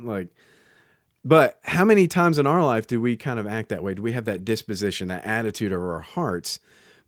Like, but how many times in our life do we kind of act that way? Do we have that disposition, that attitude of our hearts